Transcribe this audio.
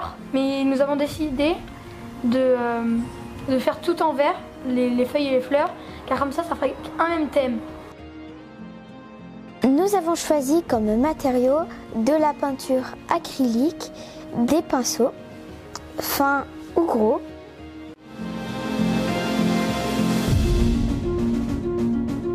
mais nous avons décidé euh, de, faire tout en vert, les, les feuilles et les fleurs, car comme ça, ça ferait un même thème. Nous avons choisi comme matériaux de la peinture acrylique, des pinceaux, fins ou gros,